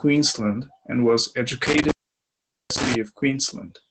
Queensland, and was educated of Queensland.